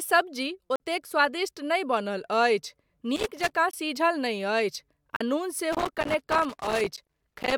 सब्जी ओतेक स्वादिष्ट नहि बनल अछि, नीक जकाँ सीझल नहि अछि आ नून सेहो कने कम अछि,